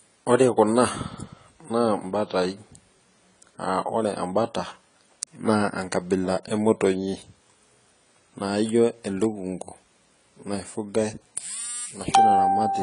Ore kuna naa imbatai, aa ore embata naa enkabila emotinyi naaijo elukunku naifugai arashu naramati